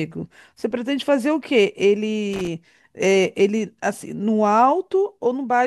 amigo. Você pretende fazer o quê? Ele, é, ele, assim, no alto ou no baixo